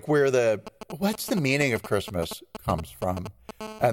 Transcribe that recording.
where the what's the meaning of Christmas comes from. And